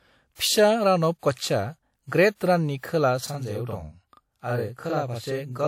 फिसा राण अफ कच्छआ ग्रेट राणनि खोला-सानजायाव दं, आरो खोला फारसे